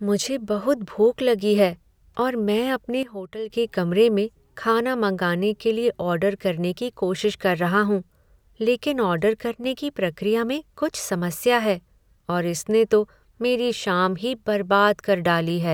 मुझे बहुत भूख लगी है, और मैं अपने होटल के कमरे में खाना मंगाने के लिए ऑर्डर करने की कोशिश कर रहा हूँ, लेकिन ऑर्डर करने की प्रक्रिया में कुछ समस्या है, और इसने तो मेरी शाम ही बर्बाद कर डाली है।